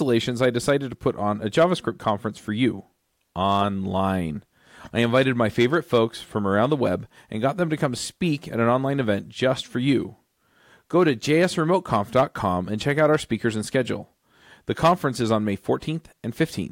cancellations, I decided to put on a JavaScript conference for you online. I invited my favorite folks from around the web and got them to come speak at an online event just for you. Go to jsremoteconf.com and check out our speakers and schedule. The conference is on May 14th and 15th.